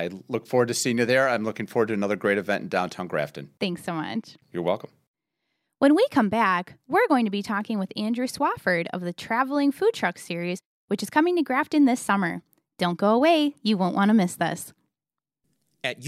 look forward to seeing you there. I'm looking forward to another great event in downtown Grafton. Thanks so much. You're welcome. When we come back, we're going to be talking with Andrew Swafford of the Traveling Food Truck Series, which is coming to Grafton this summer. Don't go away, you won't want to miss this. At